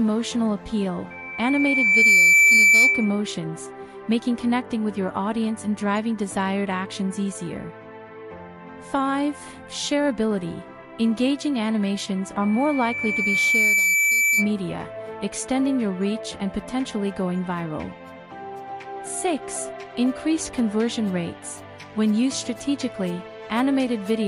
emotional appeal. Animated videos can evoke emotions, making connecting with your audience and driving desired actions easier. 5. Shareability. Engaging animations are more likely to be shared on social media, extending your reach and potentially going viral. 6. Increased conversion rates. When used strategically, animated